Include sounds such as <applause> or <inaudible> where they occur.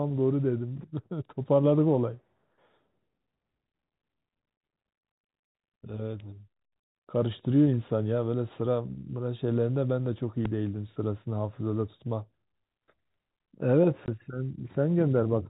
doğru dedim. <laughs> Toparladık olay. Evet. Karıştırıyor insan ya böyle sıra sıra şeylerinde ben de çok iyi değildim sırasını hafızada tutma. Evet sen sen sen gönder